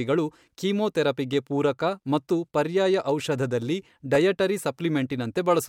ರೋಗಿಗಳು ಕೀಮೋಥೆರಪಿಗೆ ಪೂರಕ ಮತ್ತು ಪರ್ಯಾಯ ಔಷಧದಲ್ಲಿ ಡಯಟರಿ ಸಪ್ಲಿಮೆಂಟಿನಂತೆ